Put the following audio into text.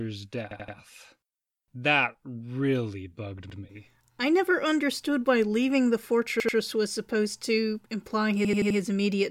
death. That really bugged me. I never understood why leaving the fortress was supposed to imply his immediate